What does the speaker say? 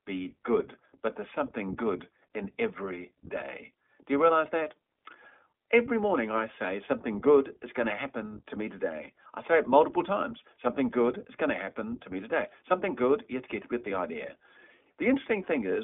be good, but there's something good in every day. Do you realize that? Every morning I say something good is going to happen to me today. I say it multiple times. Something good is going to happen to me today. Something good, you get, get the idea. The interesting thing is